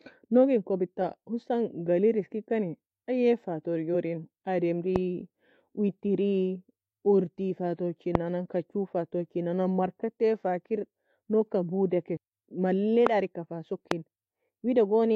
Nougei en kobid ta husan galir eskir kani aey fa touri ademri wetiri urtiry fa togchi kag oo fa tochi nan. Markati fa kir noug ka bouda kei malie dari ka fa soki wida gooni